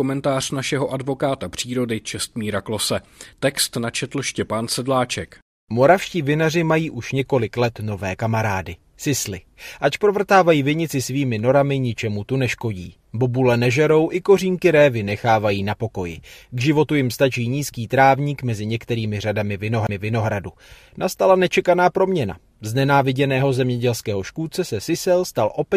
komentář našeho advokáta přírody Čestmíra Klose. Text načetl Štěpán Sedláček. Moravští vinaři mají už několik let nové kamarády. Sisly. Ač provrtávají vinici svými norami, ničemu tu neškodí. Bobule nežerou i kořínky révy nechávají na pokoji. K životu jim stačí nízký trávník mezi některými řadami vinohradu. Nastala nečekaná proměna. Z nenáviděného zemědělského škůdce se sisel stal